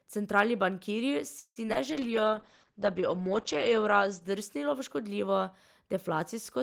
Centralni bankirji si ne želijo, da bi območje evra zdrsnilo v škodljivo deflacijsko